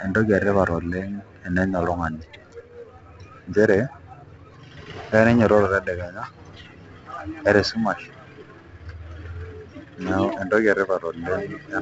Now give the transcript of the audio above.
entoki etipat oleng tenenya oltung'ani nchere keya nainyototo tedekenya eiata esumash neaku entoki etipat oleng